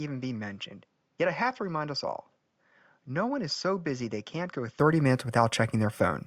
even be mentioned, yet I have to remind us all. No one is so busy they can't go 30 minutes without checking their phone.